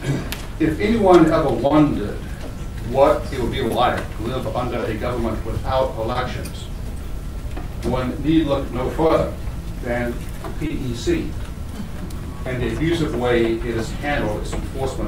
if anyone ever wondered what it would be like to live under a government without elections, one need look no further than the PEC and the abusive way it has handled its enforcement